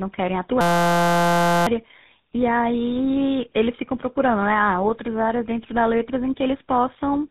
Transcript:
não querem atuar, área. E aí eles ficam procurando, né, ah, outras áreas dentro da letras em que eles possam